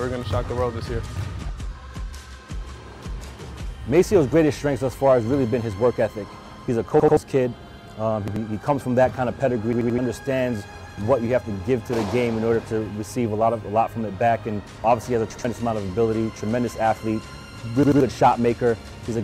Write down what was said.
we're gonna shock the world this year. Maceo's greatest strength thus far has really been his work ethic. He's a coach's kid. Um, he, he comes from that kind of pedigree. He understands what you have to give to the game in order to receive a lot of a lot from it back. And obviously, has a tremendous amount of ability, tremendous athlete, really good shot maker. He's a